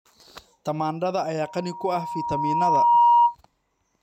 Tamaandhada ayaa qani ku ah fiitamiinnada.